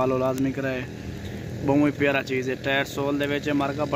follow लाजमी कराए बहुत ही प्यारा चीज़ है टायर सोल मरगा